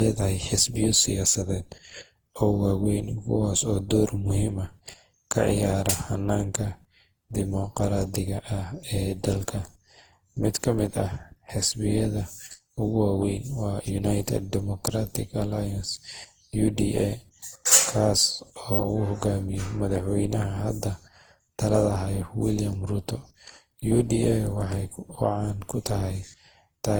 leedahay xisbiyo siyaasadeed oo waaweyn kuwaas oo door muhiim ah ka ciyaara hannaanka dimoqraadiga ah ee dalka. Mid ka mid ah xisbiyada ugu waa weyn waa United Democratic Alliance (UDA), kaas oo uu hoggaamiyo madaxweynaha hadda talada haya, William Ruto. UDA waxa uu caan ku yahay